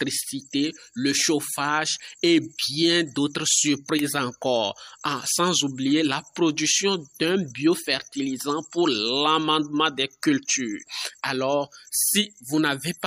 l'électricité, le chauffage et bien d'autres surprises encore. Ah, sans oublier la production d'un biofertilisant pour l'amendement des cultures. Alors, si vous n'avez